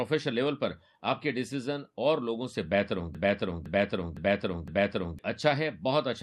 professional level पर आपके decision और लोगों से बेहतर होंगे अच्छा है बहुत अच्छा